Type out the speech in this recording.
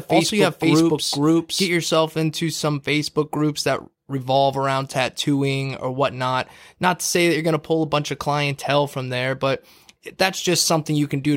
Also, you have Facebook groups. Get yourself into some Facebook groups that revolve around tattooing or whatnot. Not to say that you're going to pull a bunch of clientele from there, but that's just something you can do